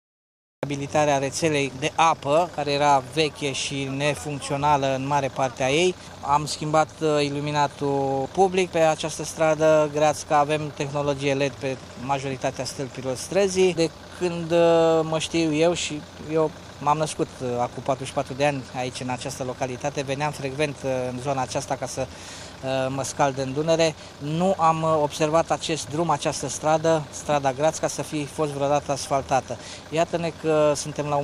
reabilitare a rețelei de apă, care era veche și nefuncțională în mare parte a ei. Am schimbat uh, iluminatul public pe această stradă, grație că avem tehnologie LED pe majoritatea stâlpilor străzii. De deci, când uh, mă știu eu și eu m-am născut uh, acum 44 de ani aici în această localitate, veneam frecvent uh, în zona aceasta ca să mă scald în Dunăre. Nu am observat acest drum, această stradă, strada ca să fi fost vreodată asfaltată. Iată-ne că suntem la